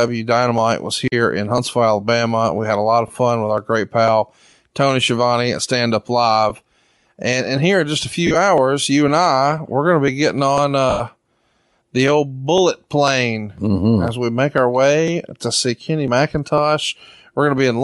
Dynamite was here in Huntsville, Alabama. We had a lot of fun with our great pal Tony Schiavone at Stand Up Live, and and here in just a few hours, you and I we're going to be getting on uh, the old bullet plane mm-hmm. as we make our way to see Kenny McIntosh. We're going to be in